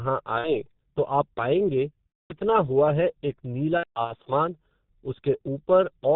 यहाँ आएँ, तो आप पाएँगे, कितना हुआ है, एक नीला आसमान, इसके ऊपर, और